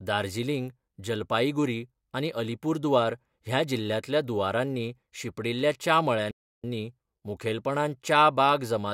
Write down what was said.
दार्जिलिंग, जलपाईगुरी आनी अलीपुरदुआर ह्या जिल्ह्यांतल्या दूअरांनी शिंपडिल्ल्या च्या मळ्यांनी मुखेलपणान च्या बाग